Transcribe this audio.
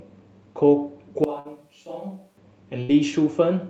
Koh Guan Song and Lee Shu Fen